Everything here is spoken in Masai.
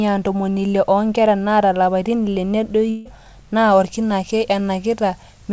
ntomoni ile oonkera naata ilapaitin ile nedoyio naa orkina ake enakita meishoritai